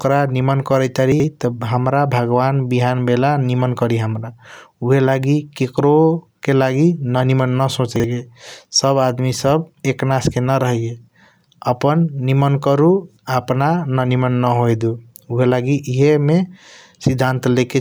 ओकर निमन करैत बारी त वगवान बिहान बेला हाम्रा भगवान निमन कड़ी हाम्रा । ऊहएलगी ककरों के लागि ननीमन न सोचएके सब आदमी सब एक न्यास के नरहैया अपना निमन करू अपना ननिम्न न होऊ देऊ । ऊहएलगी हयामे सिड़दंत लेके